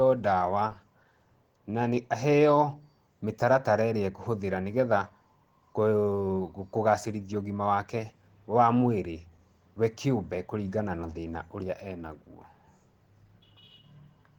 ndawa na nĩ aheo mĩtaratara ĩrĩa ekũhũthĩra nĩ getha kũgacĩrithia ũgima wake wa mwĩrĩ we kĩũmbe kũringana na thĩĩna ũrĩa enaguo.